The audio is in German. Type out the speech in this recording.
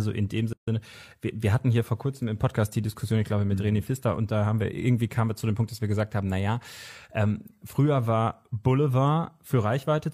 Also in dem Sinne, wir, wir hatten hier vor kurzem im Podcast die Diskussion, ich glaube, mit René Fister und da haben wir irgendwie kamen wir zu dem Punkt, dass wir gesagt haben, na ja, ähm, früher war Boulevard für Reichweite